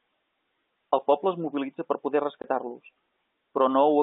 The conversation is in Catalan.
El poble es mobilitza per poder rescatar-los, però no ho